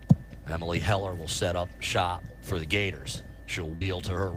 Emily Heller will set up shop for the Gators. She'll wheel to her